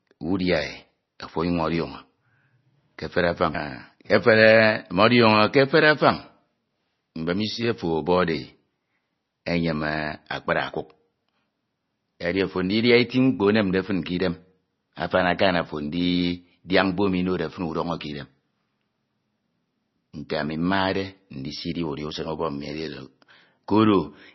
udia e ofo ọnyuñ ọdiọñọ ke efere afañ e efere ọmọdiọñọ ke efere afan mbemisi ofo ọbọkde e eyem akpni okuk. Edi ofo ndidia eti mkpo enemde fin ke idem afan akan ofo ndidia mkpo emi onode fin udọñọ ke idem. Nte ami mmade ndisi dia udia usen mmi edi oro. Koro